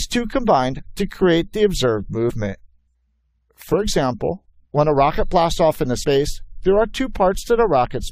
two combined to create the observed movement. For example, when a rocket blasts off into space, there are two parts to the rocket's